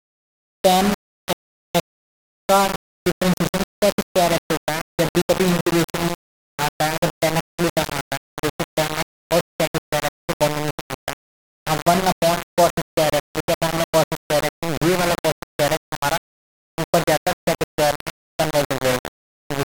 ten x का differentiation sec square x होता है जब भी कभी इंटीग्रेशन आता है अगर टेन एक्स भी टर्म आता है तो देखिए टेन एक्स और सेक स्क्वायर एक्स का कॉम्बिनेशन होता है अब one upon cos square x देखिए अपॉन में कॉस स्क्वायर एक्स है ये वाला कॉस स्क्वायर एक्स हमारा ऊपर जाकर सेक स्क्वायर में कन्वर्ट हो जाएगा तो देखिए